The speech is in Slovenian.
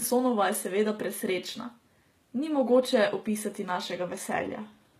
Atkinsonova je seveda presrečna: "Ni mogoče opisati našega veselja.